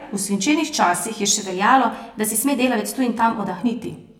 v svinčenih časih, je še veljalo, da si sme delavec tu in tam oddahniti.